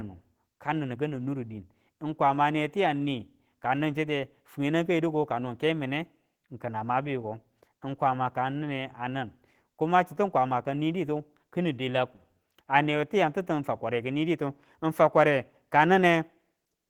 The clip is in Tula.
ninnu, ka ninnu kini nuri din ng kwama newe tiyang ni ka nin chite finenang kayi du ko kano ke mine, kina mabi yuko, ng kwama ka nin chite a nin kuma chitu kwama ki niditu kini delaku, a newe tiyang titu fwakware ki niditu, ng fakware ka nine